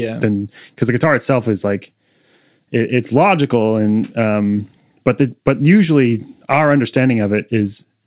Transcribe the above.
yeah. than because the guitar itself is like it, it's logical and um but the, but usually our understanding of it is